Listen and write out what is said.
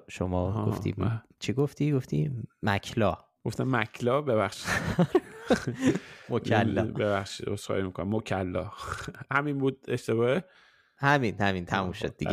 شما گفتی بله. چی گفتی گفتی مکلا گفتم مکلا ببخش مکلا ببخشید اسخای میکنم مکلا همین بود اشتباهه همین همین تموم خب، شد دیگه